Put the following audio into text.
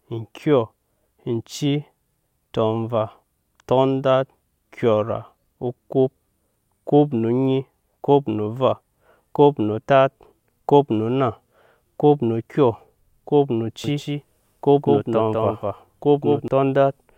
ekyɔ enci tɔnva tɔndat kyɔra okop, kop no onyi kop no ova kop no otat kop no onna kop no okyɔ kop no oci kop no tɔnva kop no tɔndat